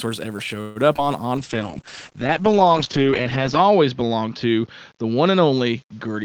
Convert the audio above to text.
ever showed up on on film. That belongs to and has always belonged to the one and only Gertie